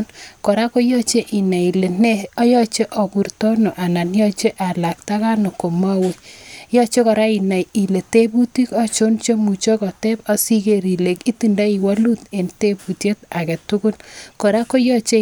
Kora koyoche inai ile nee yoche aburto anan yoche alaktage ano komowe? Yoche kora inai ile tebutik achon che muche koteb asiiger ile itindo wolut en tebutiet age tugul. Kora koyoche